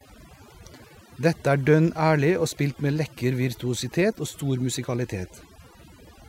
Dette er dønn ærlig og spilt med lekker virtuositet og stor musikalitet.